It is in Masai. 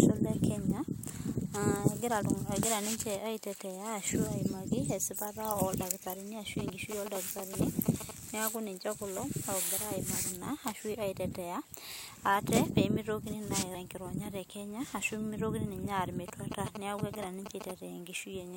le Kenya, egira ninye aitetea arashu aimaki esipata ooldakitarini arashu enkishui oldakitarini. Neeku ninche kulo ookira aimaki naa arashu aitetea ate pee mitokini naa enkironya te Kenya arashu pee mitokini ninche aar metuata neeku ekira ninche aitetea enkishui enye.